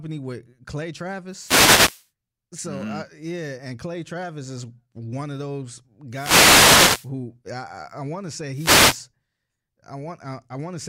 company with Clay Travis. So mm-hmm. I, yeah, and Clay Travis is one of those guys too who I, I want to say he just I want I, I want to say